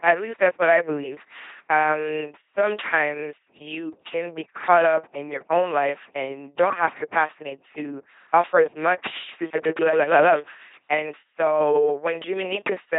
at least that's what I believe. Um, sometimes you can be caught up in your own life and don't have capacity to offer as much to the people that you love. And so when Jimanekia